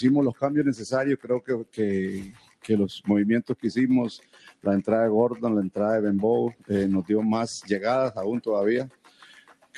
hicimos los cambios necesarios, creo que que los movimientos que hicimos, la entrada de Gordon, la entrada de Benbow, eh, nos dio más llegadas aún todavía.